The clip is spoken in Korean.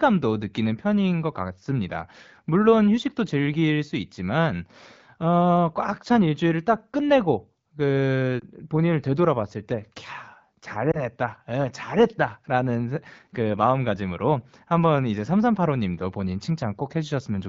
느끼는 편인 것 같습니다. 물론 휴식도 즐길 수 있지만, 어, 꽉 찬 일주일을 딱 끝내고, 그, 본인을 되돌아봤을 때, 캬, 잘해냈다, 에, 예, 잘했다, 라는 그 마음가짐으로 한번 이제 3385님도 본인 칭찬 꼭 해주셨으면